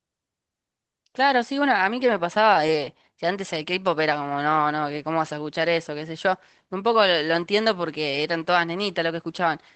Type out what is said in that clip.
Claro, sí, bueno, a mí que me pasaba, eh, que antes el K-pop era como, no, no, que cómo vas a escuchar eso, qué sé yo. Un poco lo, lo entiendo porque eran todas nenitas lo que escuchaban,